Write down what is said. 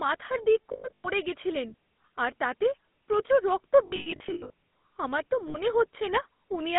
মাথার দিক করে পড়ে গেছিলেন আর তাতে প্রচুর রক্ত বেরিয়েছিল। আমার তো মনে হচ্ছে না উনি